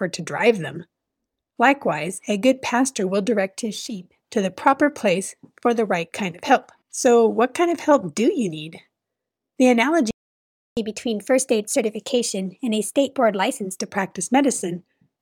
to drive them. Likewise, a good pastor will direct his sheep to the proper place for the right kind of help. So, what kind of help do you need? The analogy between first aid certification and a state board license to practice medicine